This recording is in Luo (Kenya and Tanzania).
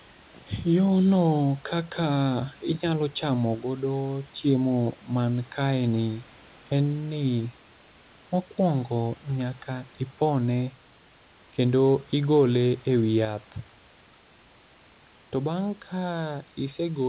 Yorno kaka inyalo chamo godo chiemo man kae ni en ni, mokwongo nyaka ipone, kendo igole e wi yath. To bang' ka isegole